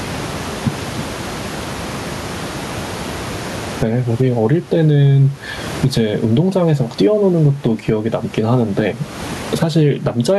네, 우리 어릴 때는 이제 운동장에서 막 뛰어노는 것도 기억에 남긴 하는데, 사실